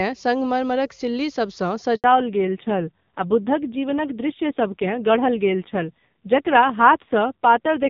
सङ्गमरमरक सिल्लिीसभसँ सजाओल गेल छल आ बुद्धक जीवनक दृश्यसभकेँ गढ़ल गेल छल जकरा हाथसँ पातर